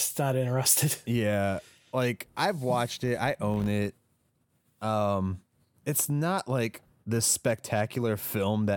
just not interested. Yeah. Like I've watched it. I own it. Um it's not like this spectacular film that